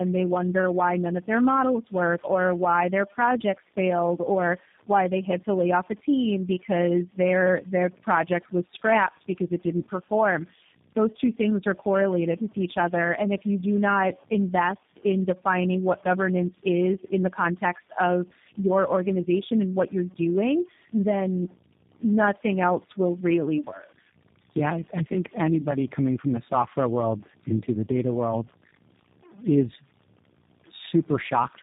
then they wonder why none of their models work or why their projects failed or why they had to lay off a team because their their project was scrapped because it didn't perform those two things are correlated with each other. And if you do not invest in defining what governance is in the context of your organization and what you're doing, then nothing else will really work. Yeah, I, I think anybody coming from the software world into the data world is super shocked